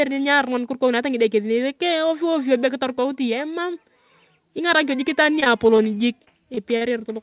ibore niarunon kirukouni hata ngidekesinei ovyo ovyo be kitorukout iyong emam ingarak iyong itaan niapolon jiik epiar erot